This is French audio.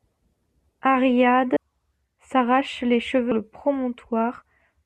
Ariadne s'arrache les cheveux le promontoire